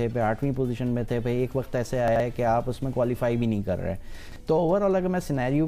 थे पे आठवीं पोजीशन में थे पे एक वक्त ऐसे आया है कि आप उसमें क्वालिफाई भी नहीं कर रहे तो ओवरऑल अगर मैं सिनेरियो